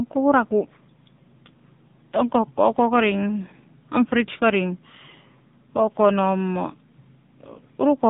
kukuraku, ong koh o'ko koring ong fridge koring o'ko nommo, urukoh